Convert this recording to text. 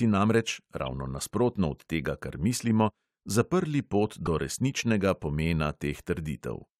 namreč, ravno nasprotno od tega, kar mislimo, zaprli pot do resničnega pomena teh trditev.